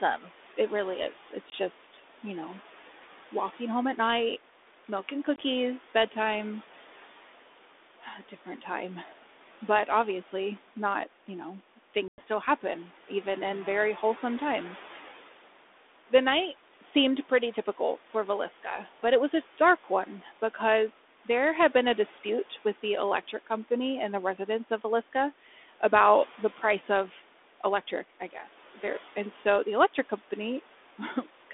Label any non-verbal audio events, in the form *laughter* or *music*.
It really is. It's just, you know, walking home at night, milk and cookies, bedtime, *sighs* different time. But obviously, not, you know, things still happen even in mm-hmm. very wholesome times. The night seemed pretty typical for Villisca, but it was a dark one because there had been a dispute with the electric company and the residents of Villisca about the price of electric, I guess. There and so the electric company *laughs* was